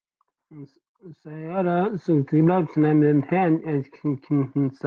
Xeddmeɣ aya yal